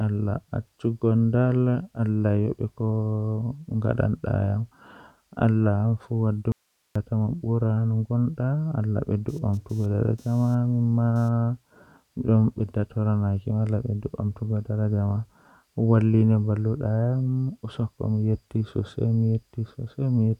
e